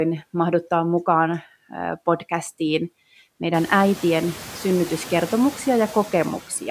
mahduttaa mukaan podcastiin meidän äitien synnytyskertomuksia ja kokemuksia.